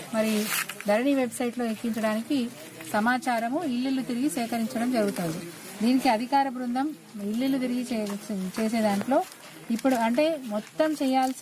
మరి ధరణి వెబ్సైట్లో ఎక్కించడానికి సమాచారము ఇల్లు తిరిగి సేకరించడం జరుగుతుంది దీనికి అధికార బృందం ఇల్లు తిరిగి చేసే దాంట్లో ఇప్పుడు అంటే మొత్తం చేయాల్సింది